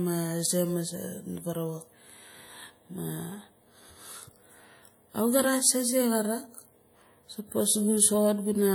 ma za ma za varawuk. Kawit ga rexas azexaraak sapos gu soxot guna